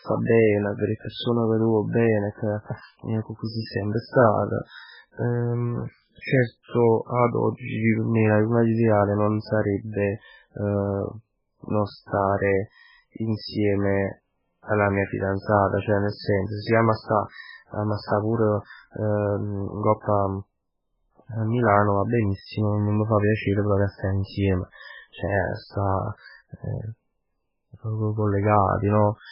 sta bene, 'a verè 'e persone ca tu vuò bene e con cui si semp stat. Certoad oggi per me 'a jurnat ideale non sarebbe non stare insieme alla mia fidanzata. Ceh nel senso si amma sta. Amma sta pur ngopp 'a Milano, va benissimo, mi fa piacere, però amma sta insieme. Ceh a sta collegati no?